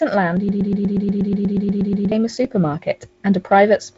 land used became a supermarket and a private